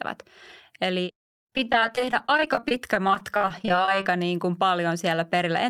Eli pitää tehdä aika pitkä matka ja aika niin kuin paljon siellä perillä. En